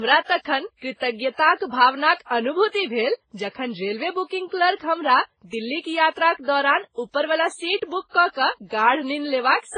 हमरा तखन कृतज्ञताक भावनाक अनुभूति भेल जखन रेलवे बुकिंग क्लर्क हमरा दिल्लीक यात्राक दौड़ान ऊपरवला सीट बुक कय कऽ गाढ़ निन्न लेबाक